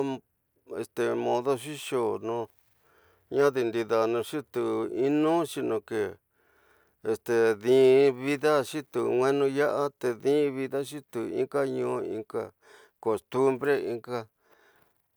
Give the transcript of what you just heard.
modo xi xoo nda ndanu xitu ninu xoke este dinuvida xitu nu nu yan te disin vida xitu nka nu inka kost bre inka